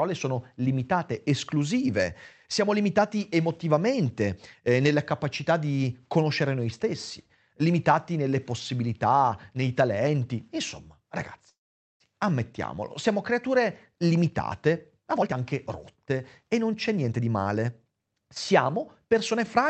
parole sono limitate, esclusive. Siamo limitati emotivamente eh, nella capacità di conoscere noi stessi, limitati nelle possibilità, nei talenti, insomma, ragazzi, ammettiamolo, siamo creature limitate, a volte anche rotte e non c'è niente di male. Siamo persone